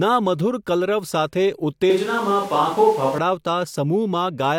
ના મધૂર કલરવ સાથે ઉત્તેજનામાં પાંખો ફફડાવતા સમૂહમાં ગાયા